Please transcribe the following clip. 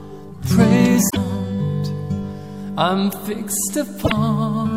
Praise mount I'm fixed upon,